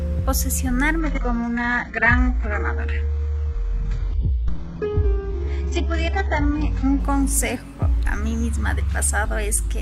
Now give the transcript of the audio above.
posesionarme como una gran programadora. Si pudiera darme un consejo a mí misma del pasado es que